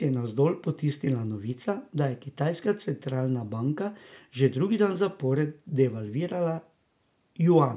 je navzdol potisnila novica, da je kitajska centralna banka že drugi dan zapored devalvirala juan.